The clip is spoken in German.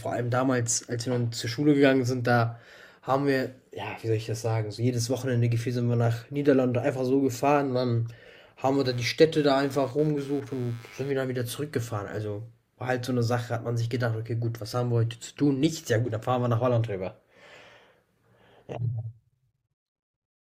vor allem damals, als wir noch zur Schule gegangen sind, da haben wir, ja, wie soll ich das sagen? So jedes Wochenende gefühlt sind wir nach Niederlande einfach so gefahren. Dann haben wir da die Städte da einfach rumgesucht und sind wir dann wieder zurückgefahren. Also war halt so eine Sache, hat man sich gedacht, okay, gut, was haben wir heute zu tun? Nichts. Ja, gut, dann fahren wir nach Holland rüber. Ja,